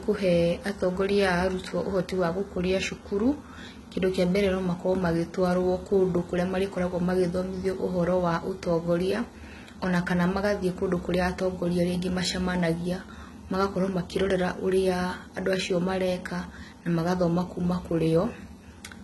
kũhe atongoria a arutwo ũhoti wa gũkũria cukuru, kĩndũ kĩa mbere no makorwo magĩtwarwo kũndũ kũrĩa marĩkoragwo magĩthomithio ũhoro wa ũtongoria, ona kana magathiĩ kũndũ kũrĩa atongoria rĩngĩ macemanagia, magakorwo makĩrorera ũrĩa andũ acio mareka, na magathoma kuma kũrĩo,